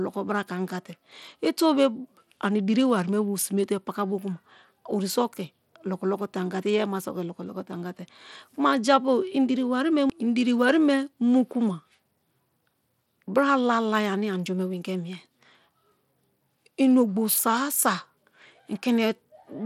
loko bra ke̠ anga te. i̠ tubobe ani diri dawa wari me bo sime te pakabo kuma ori so̠ ke̠ lokoloko te̠ anga te̠ iyerima so ke loko-loko te̠ anga te̠. japu i̠ diri wari me mu kuma bra lalai ane anju me̠ bo̠ i̠ ke mi̠e i̠ ogbo so-asa i̠ kini